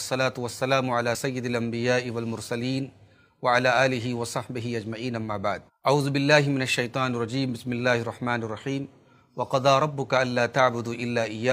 वसलात वसलम सैदम्बिया इवलमरसलिन वाला वसाहबी अजमैन अम्माबाद अउज़बिल्लिमिनशैतानरजीम बसमीम वक़दा रब्बुका अल्ला ताबुदिल्लाबिलवालदेन